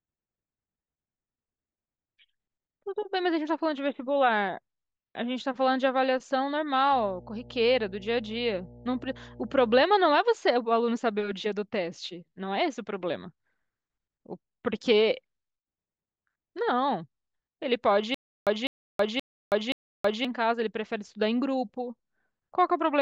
Tudo bem, mas a gente está falando de vestibular. A gente está falando de avaliação normal, corriqueira, do dia a dia. Não pre- o problema não é você, o aluno saber o dia do teste. Não é esse o problema. O- Porque, não, ele pode, em casa, ele prefere estudar em grupo. Qual que é o problema